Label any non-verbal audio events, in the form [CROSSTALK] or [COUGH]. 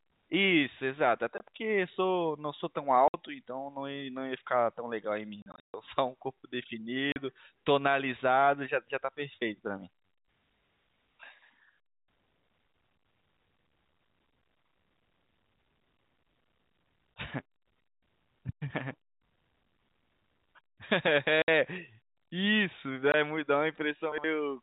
Isso, exato. Até porque eu sou, não sou tão alto, então não ia, não ia ficar tão legal em mim, não. Então, [LAUGHS] só um corpo definido, tonalizado, já, já tá perfeito pra mim. É, isso, né? mu- Dá uma impressão meio